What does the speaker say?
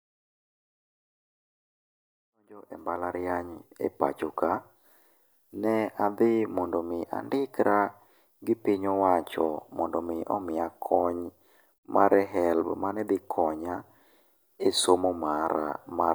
E kinde mane adonjo e mbalariany e pacho ka, ne adhi mondo mi andikra gi piny owacho mondo mi omiya kony mar HELB mane dhi konya e somo mara mar